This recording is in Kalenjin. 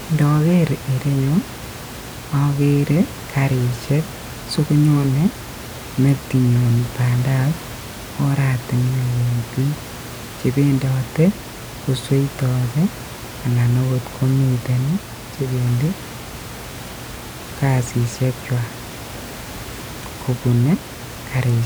Ndoker ireyuu okeree karishek, soo konyone metinyun bandab oratinwek en biik chebendote kesoitote anan akot komiten chebendi kasishekwak kobune karishek,